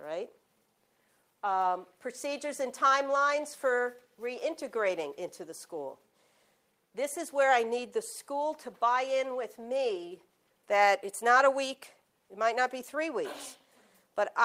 right? Um, procedures and timelines for reintegrating into the school. This is where I need the school to buy in with me that it's not a week, it might not be three weeks. But